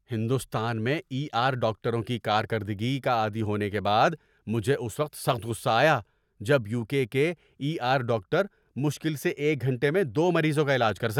ہندوستان میں E R ڈاکٹروں کی کارکردگی کا عادی ہونے کے بعد، مجھے اس وقت سخت غصہ آیا جب یو کے کے ای آر ڈاکٹر مشکل سے ایک گھنٹے میں دو مریضوں کا علاج کر